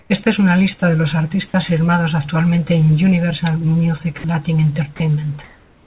Esta es una lista de los artistas firmados actualmente en Universal Music Latin Entertainment.